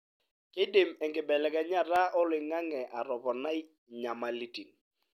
keidim enkibelekenyata oloingange atoponai enyamalitin.